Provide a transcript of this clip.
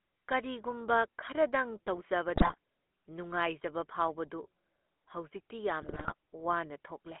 ꯀꯔꯤꯒꯨꯝ ꯈꯔꯗꯪ ꯇꯧꯖꯕꯗ ꯅꯨꯡꯉꯥꯏꯖꯕ ꯐꯥꯎꯕꯗꯨ ꯍꯧꯖꯤꯛꯇꯤ ꯌꯥꯝꯅ ꯋꯥꯅ ꯊꯣꯛꯂꯦ ꯫